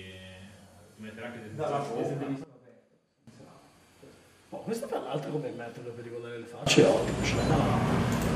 anche che dalla no, di Esatto, aperto, senza... oh, questo per l'altro come metodo per ricordare le facce è ottimo. Cioè, no.